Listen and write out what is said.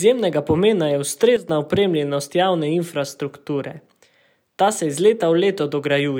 Izjemnega pomena je ustrezna opremljenost javne infrastrukture, ta se iz leta v leto dograjuje.